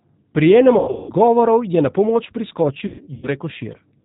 Pri enem od odgovorov je na pomoč priskočil Jure Košir.